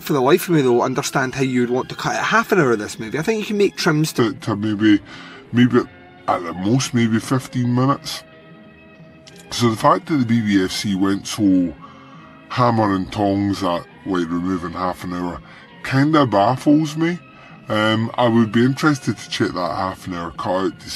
for the life of me though, understand how you'd want to cut it half an hour of this movie. I think you can make trims to, to maybe, maybe at the most, maybe 15 minutes. So the fact that the BBFC went so hammer and tongs at like removing half an hour kind of baffles me. Um, I would be interested to check that half an hour cut out to